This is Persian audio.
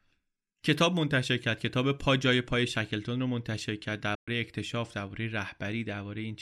کتاب منتشر کرد کتاب پا جای پای شکلتون رو منتشر کرد درباره اکتشاف درباره رهبری درباره این